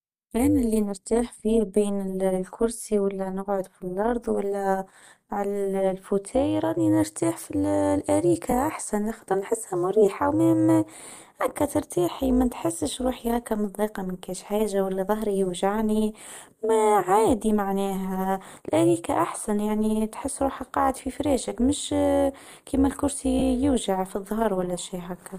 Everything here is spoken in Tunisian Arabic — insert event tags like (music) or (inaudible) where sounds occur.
انا اللي نرتاح فيه بين الكرسي ولا نقعد في الارض ولا على الفوتيه راني نرتاح في الاريكه احسن نختارها. نحسها مريحه (hesitation) وهكا ترتاحي منحسش روحي هكا مضايقه من كج حاجه ولا ضهري يوجعني ما عادي معناها الاريكه احسن تحس روحك قاعد في فراشك مش كرمال الكرسي يوجع في الضهر ولا شي هكا.